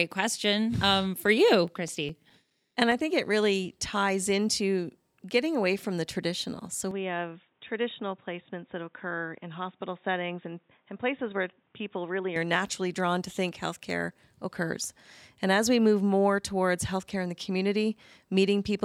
question um, for you, Christy. And I think it really ties into getting away from the traditional. So we have traditional placements that occur in hospital settings and, and places where people really are naturally drawn to think healthcare occurs. And as we move more towards healthcare in the community, meeting people